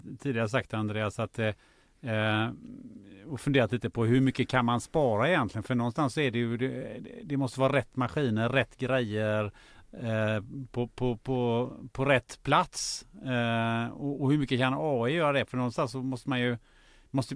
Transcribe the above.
tidigare sagt Andreas att eh, eh, och funderat lite på hur mycket kan man spara egentligen? För någonstans är det ju, det, det måste vara rätt maskiner, rätt grejer eh, på, på, på, på rätt plats. Eh, och, och, hur mycket kan AI göra det? För någonstans så måste man ju Måste,